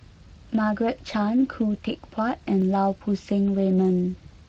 Margaret Chan Khoo Teck Puat and Lau Poo Seng Raymond